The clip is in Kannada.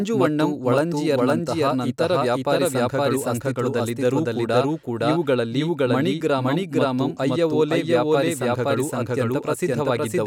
ಅಂಜುವಣ್ಣಮ್ ಮತ್ತು ವಳಂಜಿಯರ್ನಂತಹ ಇತರ ವ್ಯಾಪಾರಿ ಸಂಘಗಳು ಅಸ್ತಿತ್ವದಲ್ಲಿದ್ದರೂ ಕೂಡ, ಇವುಗಳಲ್ಲಿ ಮಣಿಗ್ರಾಮಮ್ ಮತ್ತು ಅಯ್ಯವೋಲೆ ವ್ಯಾಪಾರಿ ಸಂಘಗಳು ಅತ್ಯಂತ